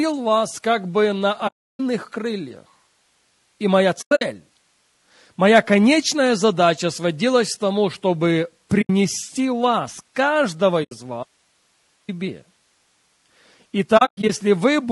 вас, как бы на орлиных крыльях, и моя цель Моя конечная задача сводилась к тому, чтобы принести вас, каждого из вас, себе. Итак, если вы